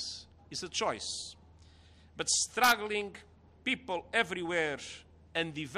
is a choice but struggling people everywhere and